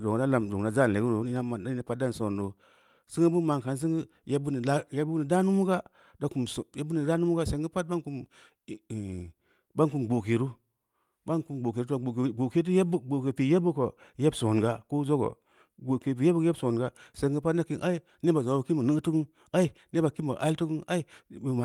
da lam da za’n legu roo, da m̄a ma’n mii pad da san nuo, singu bin ma’n kan singu yebbid i daa namu ga, yebbid ī daa numu ga seng geu pad ban kum bon kum ga seng geu pad ban kum ban kum gbo’ kera to gbo’ke pii yebbu ko, yeb senga geu pad na kin ai neba zangna bu kin bu neu teu kuu, ai neba kim bu alteu kaa ai bu ma